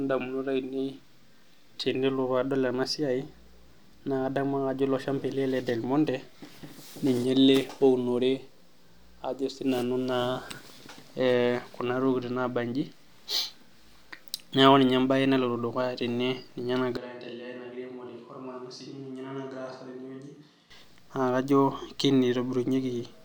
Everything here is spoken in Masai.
ndamunot ainei tenelo nadamu ena siai naa kadamu ake ajo ilo shampa ele ledelmonte ninye ele ounore kuna tokiting naabanji ,neeku ina embae naloito dukuya tene ninye nagira aendelea ina kiremore irmananasini ninye nagira aasa teneweji ,naa kajo kene eitobirunyeki